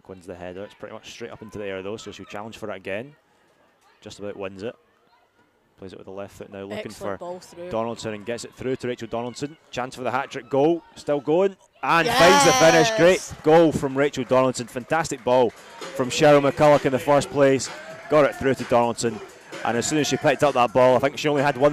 wins the header. It's pretty much straight up into the air though, so she'll challenge for it again. Just about wins it. Plays it with the left foot now, looking Excellent for Donaldson and gets it through to Rachel Donaldson. Chance for the hat trick goal. Still going and yes! finds the finish. Great goal from Rachel Donaldson. Fantastic ball from Cheryl McCulloch in the first place. Got it through to Donaldson. And as soon as she picked up that ball, I think she only had one